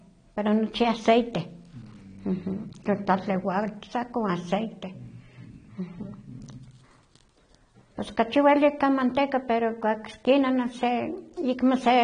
pero nochi aceite, tlatlewatzah con aceite, pos kachi welik ka manteca pero ken ayekmo se ayekmo se